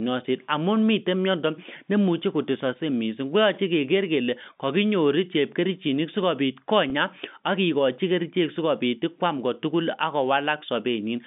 kanyoiset amuun miten miando nemuche kotesakse missing koyache keker kele kakinyor chepkerichinik sikobit Konya agikochi kerichek sikobit koam kotugul ak kowalak sobenyin.